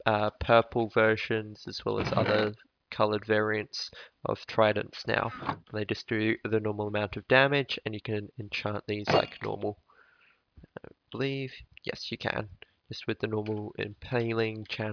uh, purple versions as well as other colored variants of tridents now. They just do the normal amount of damage and you can enchant these like normal. I believe, yes you can just with the normal impaling, channeling,